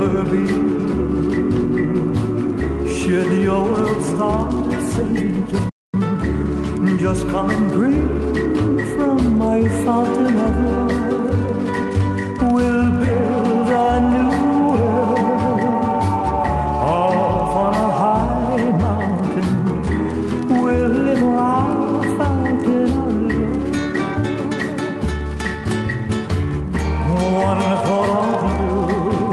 be, should your world start sinking just come and drink from my fountain of love. We'll build a new world off on a high mountain. We'll live our fountain of love. One thought of you,